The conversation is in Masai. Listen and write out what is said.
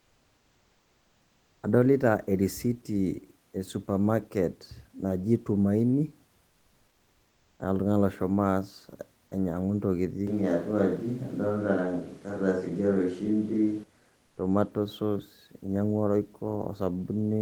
Adolita erisiti e supermarket naji Tumain i,keeta oltung'ani loshomo aas ainyang'u intokiting' eatua aji, adolta tenkardasi igero shumbi, tomato sauce, inyang'ua royko osabuni,